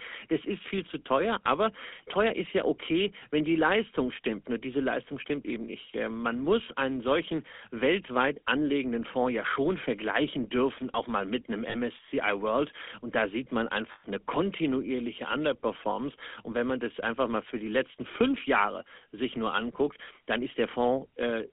Das ist viel zu teuer, aber teuer ist ja okay, wenn die Leistung stimmt. Nur diese Leistung stimmt eben nicht. Äh, man muss einen solchen weltweit anlegenden Fonds ja schon vergleichen dürfen, auch mal mit einem MSCI World und da sieht man einfach eine kontinuierliche Underperformance und wenn man das einfach mal für die letzten fünf Jahre sich nur anguckt, dann ist der Fonds äh,